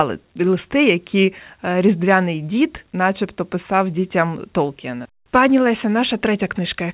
листи, які е, різдвяний дід, начебто, писав дітям Толкіна. Пані Леся, наша третя книжка,